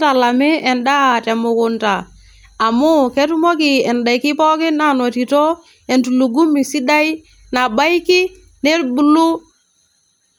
teneitalami endaa te mukunta amu ketumoki indaiki pookin aanotito entulugumi sidai nabaiki, nebulu